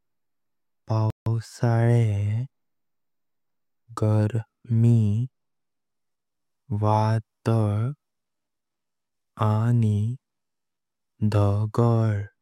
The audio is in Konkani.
पावसाळे, गरमी, वादळ, धगाळ।